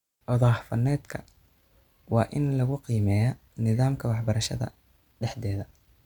Odhaah faneedka waa in lagu qiimeeyaa nidaamka waxbarashada dhexdeeda.